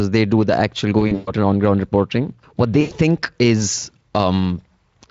they do the actual going out and on ground reporting. What they think is um,